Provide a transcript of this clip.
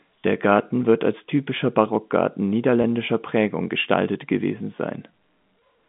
Der Garten wird als typischer Barockgarten niederländischer Prägung gestaltet gewesen sein.